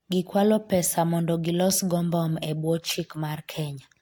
gikwalo pesa mondo gilos go mbom e bwo chik mar Kenya